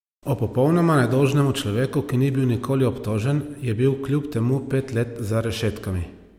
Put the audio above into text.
O popolnoma nedolžnem človeku, ki ni bil nikoli obtožen, a je bil kljub temu pet let za rešetkami?